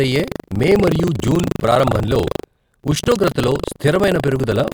మే మరియు జూన్ ప్రారంభంలో ఉష్ణోగ్రతలో స్థిరమైన పెరుగుదల